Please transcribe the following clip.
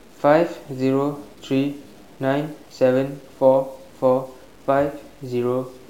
five Zero three nine seven four four five Zero